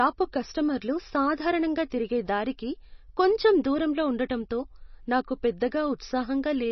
shop కస్టమర్లు సాధారణంగా తిరిగే దారికి కొంచెం దూరంలో ఉండడంతో నాకు పెద్దగా ఉత్సాహంగా